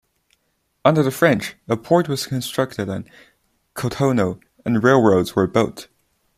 Under the French, a port was constructed at Cotonou, and railroads were built.